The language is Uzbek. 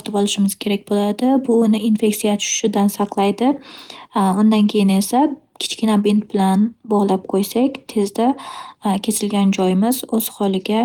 artib olishimiz kerak bo'ladi. Bu uni infeksiya tushishidan saqlaydi. Undan keyin esa kichkina bint bilan bog'lab qo'ysak, tezda kesilgan joyimiz o'z holiga